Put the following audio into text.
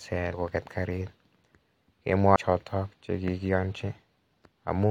licence koket karit. Kemwa chotok che kikiyanchi amu